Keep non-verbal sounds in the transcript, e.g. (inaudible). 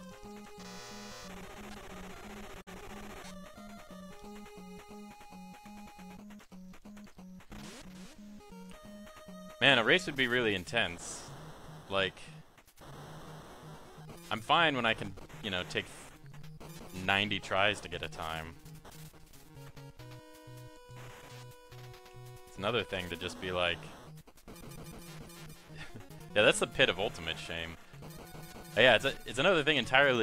Man, a race would be really intense. Like, I'm fine when I can, you know, take 90 tries to get a time. It's another thing to just be like... (laughs) yeah, that's the pit of ultimate shame. But yeah, it's, a, it's another thing entirely